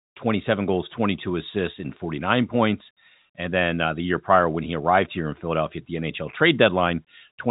27 goals, 22 assists, and 49 points. And then uh, the year prior, when he arrived here in Philadelphia at the NHL trade deadline,